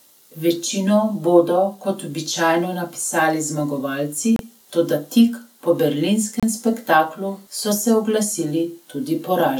Večino bodo kot običajno napisali zmagovalci, toda tik po berlinskem spektaklu so se oglasili tudi